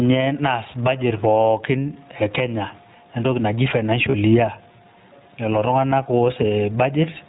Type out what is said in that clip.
ninye naas budget pookin e Kenya, entoki naji financial year. Lelo tung'anak oas e budget,